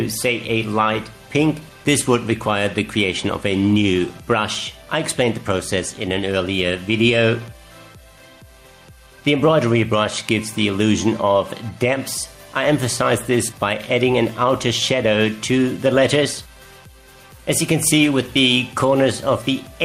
say a light pink. This would require the creation of a new brush. I explained the process in an earlier video. The embroidery brush gives the illusion of depths. I emphasize this by adding an outer shadow to the letters. As you can see with the corners of the